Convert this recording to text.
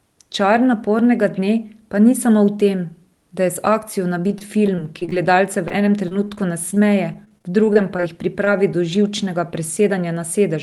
Čar Napornega dne pa ni samo v tem, da je z akcijo nabit film, ki gledalce v enem trenutku nasmeje, v drugem pa jih pripravi do živčnega presedanja na sedežu.